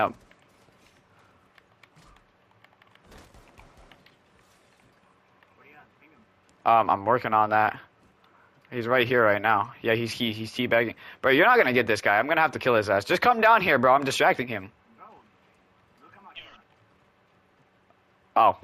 up. Um, I'm working on that. He's right here right now. Yeah, he's he, he's teabagging. Bro, you're not gonna get this guy. I'm gonna have to kill his ass. Just come down here, bro. I'm distracting him. Oh.